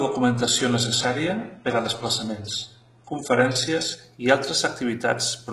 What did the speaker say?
documentació necessària per a desplaçaments, conferències i altres activitats